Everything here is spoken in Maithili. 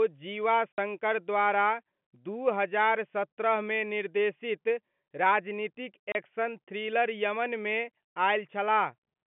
जीवा शङ्कर द्वारा दू हजार सत्रहमे निर्देशित राजनीतिक एक्शन थ्रिलर यमनमे आयल छलाह।